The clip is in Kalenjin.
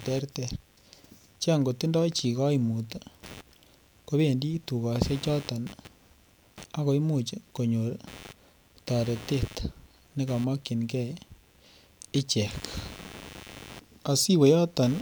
cheterter, che angotindoo chi koimut iih kobendii tugoshek choton ak koimuch konyoor toretet negomokyingee ichek, asiwe yoton